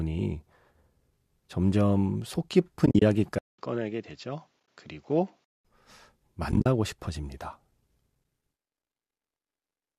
보니 점점 속 깊은 이야기까지 꺼내게 되죠. 그리고 만나고 싶어집니다.